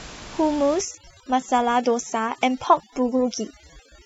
Hummus Masala Dosa and Pork Bulgogi